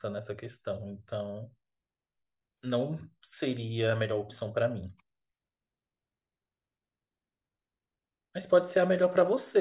nessa questão, então não seria a melhor opção para mim. Mas pode ser a melhor para você,